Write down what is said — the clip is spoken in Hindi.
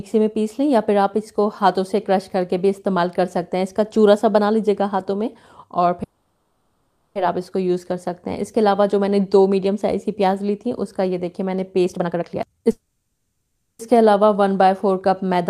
मिक्सी में पीस लें या फिर आप इसको हाथों से क्रश करके भी इस्तेमाल कर सकते हैं इसका चूरा सा बना लीजिएगा हाथों में और फिर आप इसको यूज़ कर सकते हैं इसके अलावा जो मैंने दो मीडियम साइज़ की प्याज ली थी उसका ये देखिए मैंने पेस्ट बना कर रख लिया है इसके अलावा one by four cup maida